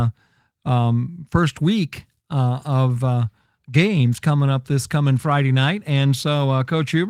um, first week uh, of uh, games coming up this coming Friday night. And so uh, Coach Huber